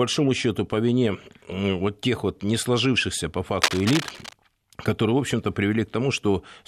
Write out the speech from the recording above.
большому счету, по вине вот тех вот не сложившихся по факту элит, которые, в общем-то, привели к тому, что